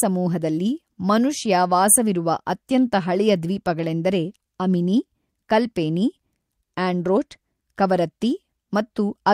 ದ್ವೀಪಸಮೂಹದಲ್ಲಿ ಮನುಷ್ಯವಾಸವಿರುವ ಅತ್ಯಂತ ಹಳೆಯ ದ್ವೀಪಗಳೆಂದರೆ ಅಮಿನಿ, ಕಲ್ಪೇನಿ, ಆಂಡ್ರೋಟ್, ಕವರತ್ತಿ ಮತ್ತು